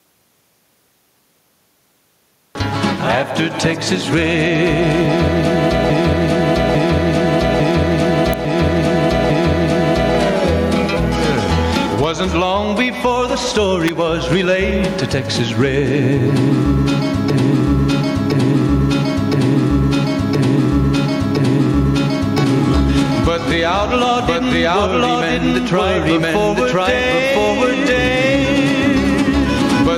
after Texas Red. Wasn't long before the story was relayed to Texas Red. But the outlaw, but the outlaw men, the tribe men, the tribe of forward day. But